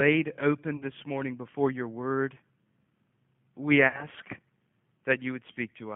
laid open this morning before your word, we ask that you would speak to